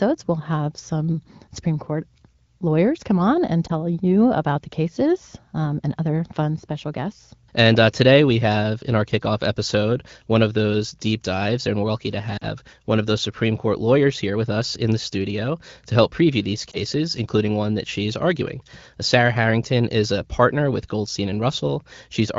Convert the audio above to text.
episodes, we'll have some Supreme Court lawyers come on and tell you about the cases um, and other fun special guests. And uh, today we have in our kickoff episode one of those deep dives, and we're lucky to have one of those Supreme Court lawyers here with us in the studio to help preview these cases, including one that she's arguing. Uh, Sarah Harrington is a partner with Goldstein and Russell. She's